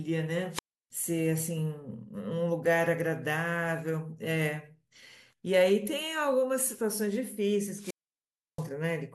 né? Ser assim um um lugar agradável, é. E aí tem algumas situações difíceis né? Ele